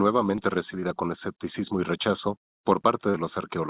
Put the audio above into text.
nuevamente recibida con escepticismo y rechazo por parte de los